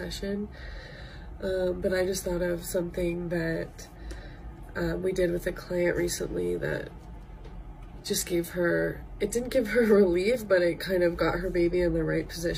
session. Um, but I just thought of something that um, we did with a client recently that just gave her, it didn't give her relief, but it kind of got her baby in the right position